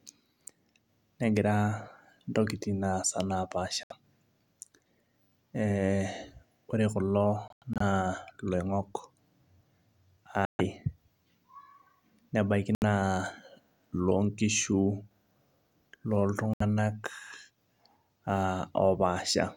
negira intokitin aas napaasha, ore kulo na iloining'ok aare, nebaiki naa iloonkishu loltung'ana opaasha